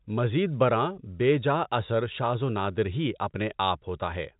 مزید برآں، بے جا اثر شاذ و نادر ہی اپنے آپ ہوتا ہے۔